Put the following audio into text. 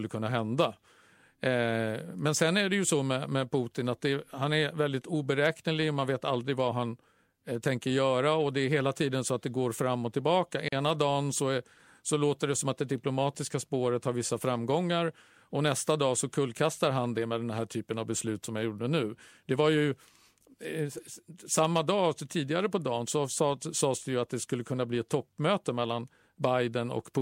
kunna hända. Eh, men sen är det ju så med, med Putin att det, han är väldigt oberäknelig. Man vet aldrig vad han eh, tänker göra och det är hela tiden så att det går fram och tillbaka. Ena dagen så, är, så låter det som att det diplomatiska spåret har vissa framgångar och nästa dag så kullkastar han det med den här typen av beslut som jag gjorde nu. Det var ju Eh, samma dag, alltså tidigare på dagen, så sades det ju att det skulle kunna bli ett toppmöte mellan Biden och